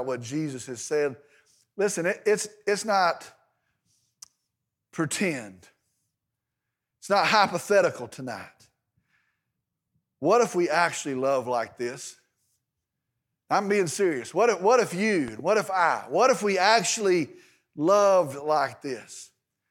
what Jesus has said? Listen, it, it's, it's not pretend, it's not hypothetical tonight. What if we actually love like this? I'm being serious. What if, what if you, what if I, what if we actually loved like this?